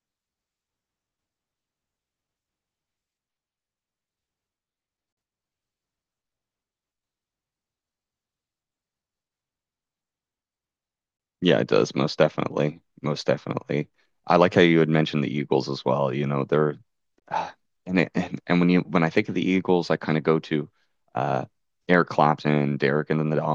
Yeah, it does, most definitely. Most definitely. I like how you had mentioned the Eagles as well. You know, they're ah, and it, and, and when you when I think of the Eagles, I kind of go to uh Eric Clapton, Derek and then the